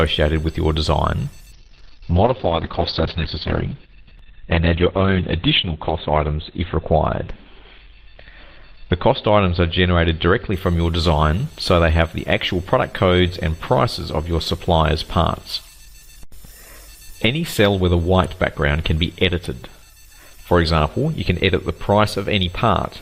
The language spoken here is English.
associated with your design, modify the costs as necessary, and add your own additional cost items if required. The cost items are generated directly from your design, so they have the actual product codes and prices of your supplier's parts. Any cell with a white background can be edited. For example, you can edit the price of any part,